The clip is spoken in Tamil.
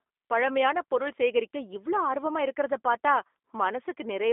பழமையான பொருள் சேகரிக்க இவ்ளோ ஆர்வமா இருக்கறத பாத்தா மனசுக்கு நிறைவா